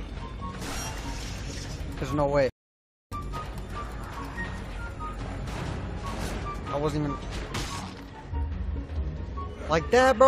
There's no way. I wasn't even... Like that,